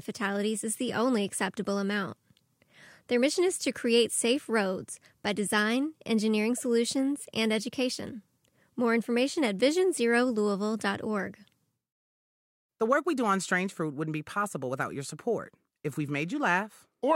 fatalities is the only acceptable amount. Their mission is to create safe roads by design, engineering solutions, and education. More information at visionzerolouisville.org. The work we do on Strange Fruit wouldn't be possible without your support. If we've made you laugh or